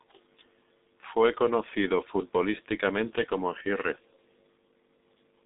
Fue conocido futbolísticamente como Agirre.